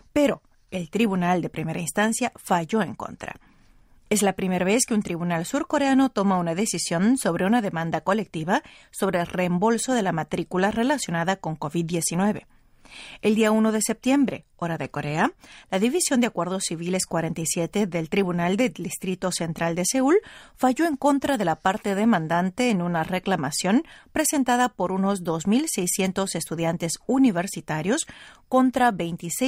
pero el tribunal de primera instancia falló en contra. Es la primera vez que un tribunal surcoreano toma una decisión sobre una demanda colectiva sobre el reembolso de la matrícula relacionada con COVID-19. El día 1 de septiembre, hora de Corea, la División de Acuerdos Civiles 47 del Tribunal del Distrito Central de Seúl falló en contra de la parte demandante en una reclamación presentada por unos 2.600 estudiantes universitarios contra 26